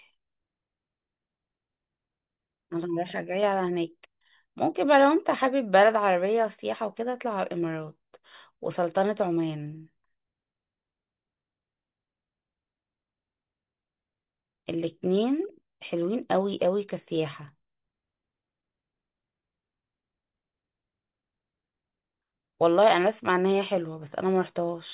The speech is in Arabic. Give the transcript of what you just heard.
انا رايحة جاية على هناك ممكن بقى لو انت حابب بلد عربية وسياحة وكده اطلع على الإمارات وسلطنة عمان الاتنين حلوين قوي قوي كسياحة والله انا اسمع ان هي حلوة بس انا ما رحتهاش